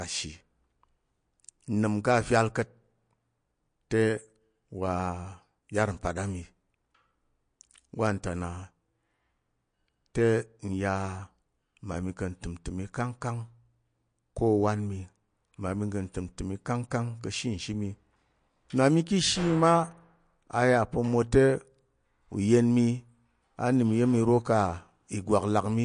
kashi n nəm ka vyal ka̱t te wa yar mpat a mi wanta na te nya mma ka̱ ntəm ntəm ikangkang ko wan mi. Mmami ka̱ ntəm ntəm ikangkang ka̱she nzhi mi. Mmami ki ishi mi ma a yà pa̱ mwote uyen mi a nəm iya̱m iro kang ìgwak lak mi